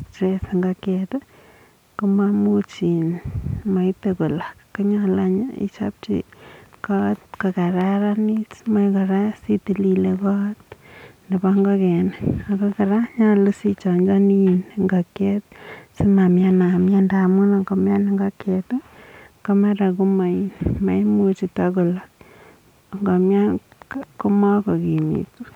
ingokiet komamuch maite kolak konyalu ichapchi koto kokararanit meche koraa itililii kot nepo ingokenik ako koraa konyalu sii ijanjanii ingokiek sii mamianmian amuu ngo mian ingokiet ko mara komakomuchii kolak ngo mian makokimitu